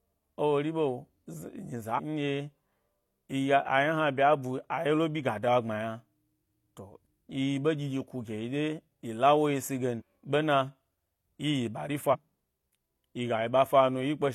ewori ɓe zi, nyize nɗye yi ayona bye bu ayelo byi ga da ɓa gbma yna, to yi yi ɓe ɗyi ku ku gye yi ɗye yi la wo yi si gen, ɓe na, yi yi ɓari fam yiga yi ɓa ɗyi ku ku gye yi ɗye yi la wo yi si gen, ɓe na, yi yi ɓari fam, yiga yi ɓa fanu yi kpe